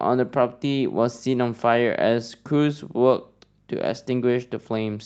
on the property was seen on fire as crews worked to extinguish the flames